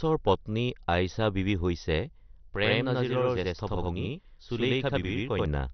পত্নী আয়েষা বীবী হৈছে প্ৰেম নাজিৰৰ জ্যেষ্ঠ ভগ্নী সুলেখা বীবীৰ কন্যা।